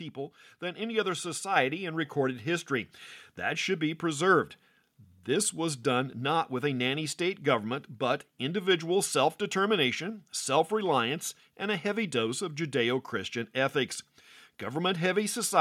people than any other society in recorded history. That should be preserved. This was done not with a nanny state government, but individual self determination, self reliance, and a heavy dose of Judeo Christian ethics. Government heavy